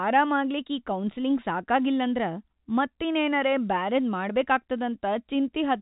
ಆರಾಮಾಗ್ಲಿಕ್‌ ಈ ಕೌನ್ಸಲಿಂಗ್‌ ಸಾಕಾಗ್ಲಿಲ್ಲಂದ್ರ ಮತ್ತೀನ್ನೇನರೆ ಬ್ಯಾರೆದ್‌ ಮಾಡ್ಬೇಕಾಗ್ತದಂತ ಚಿಂತಿ